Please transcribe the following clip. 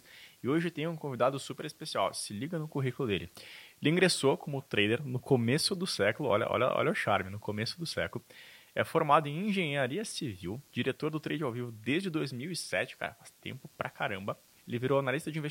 E hoje tem um convidado super especial, se liga no currículo dele. Ele ingressou como trader no começo do século, olha, olha, olha o charme, no começo do século. É formado em engenharia civil, diretor do Trade ao Vivo desde 2007, cara, faz tempo pra caramba. Ele virou analista de